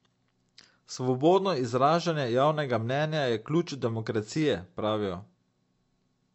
Svobodno izražanje javnega mnenja je ključ demokracije, pravijo.